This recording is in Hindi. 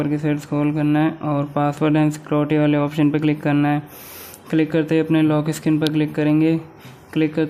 की साइड स्क्रॉल करना है और पासवर्ड एंड सिक्योरिटी वाले ऑप्शन पर क्लिक करना है क्लिक करते ही अपने लॉक स्क्रीन पर क्लिक करेंगे क्लिक करते